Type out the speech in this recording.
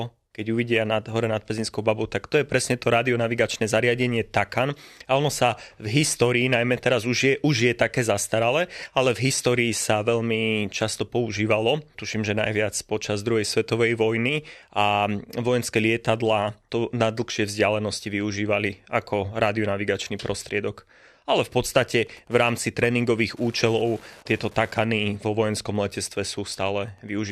keď uvidia nad, hore nad Pezinskou babou, tak to je presne to radionavigačné zariadenie Takan a ono sa v histórii, najmä teraz už je, už je také zastaralé, ale v histórii sa veľmi často používalo, tuším, že najviac počas druhej svetovej vojny a vojenské lietadla to na dlhšie vzdialenosti využívali ako radionavigačný prostriedok ale v podstate v rámci tréningových účelov tieto takany vo vojenskom letectve sú stále